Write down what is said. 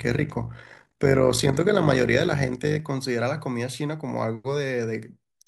qué rico, pero siento que la mayoría de la gente considera la comida china como algo de, de